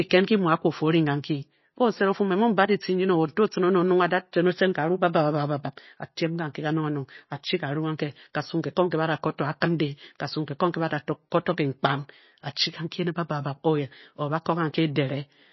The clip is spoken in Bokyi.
kiked nki muu akwu o-fii o-ring kanki o-sed o o-Fu me mmu mba ditce ndin o. nto otcin oned o-nyung o, a-da tcen kaaru bab bab bab bab a-tiem kanke kanong kanong a-chi ka a ru ankē, kasu nke ko nke bá dá kô to akiñdê kasu ke ko nke ba do ko kenkpan, a-chi kanki ene bab bab bab or ba kong kanki èdèrê